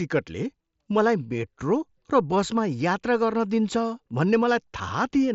टिकटले मलाई मेट्रो र बसमा यात्रा गर्न दिन्छ भन्ने मलाई थाहा थिएन।